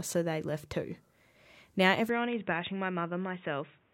so they left too. Now everyone is bashing my mother, myself,